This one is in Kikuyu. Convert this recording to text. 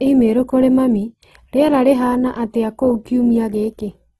i-mīrū kũrĩ mami rĩera rĩhaana atĩa kũu kiumia gĩkĩ